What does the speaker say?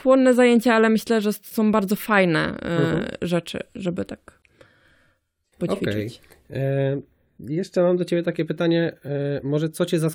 czasochłonne zajęcia, ale myślę, że są bardzo fajne e, mhm. rzeczy, żeby tak poćwiczyć. Okay. Jeszcze mam do Ciebie takie pytanie, e, może co Cię